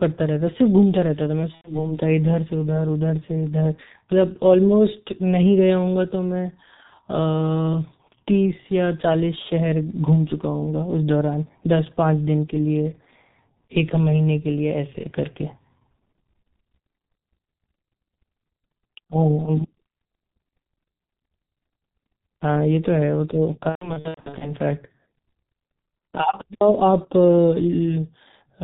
करता रहता सिर्फ घूमता रहता था मैं घूमता इधर से उधर उधर से इधर मतलब ऑलमोस्ट नहीं गया होऊंगा तो मैं तीस या चालीस शहर घूम चुका हूँगा उस दौरान दस पाँच दिन के लिए एक महीने के लिए ऐसे करके हाँ हाँ ये तो है वो तो काफी मजा आता था इनफैक्ट आप बताओ आप अ, ल-